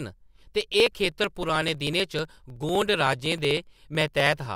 न ते एह्‌‌ खेतर पुराने दिनें च गोंड राजें दे मतैह्‌‌‌त